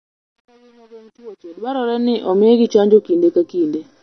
Mondo winy ogeng' tuoche, dwarore ni omigi chanjo kinde ka kinde.